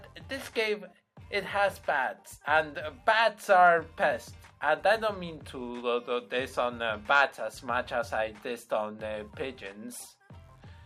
this cave it has bats, and bats are pests. And I don't mean to uh, uh on uh, bats as much as I dissed on uh, pigeons.